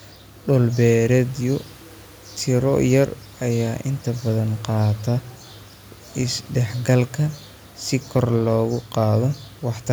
Dhul-beereedyo tiro yar ayaa inta badan qaata is-dhexgalka si kor loogu qaado waxtarka.